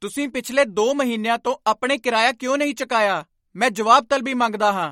ਤੁਸੀਂ ਪਿਛਲੇ ਦੋ ਮਹੀਨਿਆਂ ਤੋਂ ਆਪਣੇ ਕਿਰਾਇਆ ਕਿਉਂ ਨਹੀਂ ਚੁਕਾਇਆ? ਮੈਂ ਜਵਾਬ ਤਲਬੀ ਮੰਗਦਾ ਹਾਂ